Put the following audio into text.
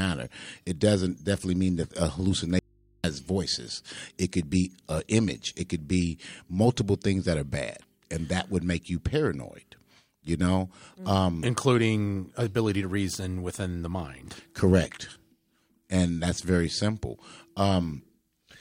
matter. It doesn't definitely mean that a hallucination has voices. It could be an image, it could be multiple things that are bad, and that would make you paranoid you know mm-hmm. um, including ability to reason within the mind correct and that's very simple um,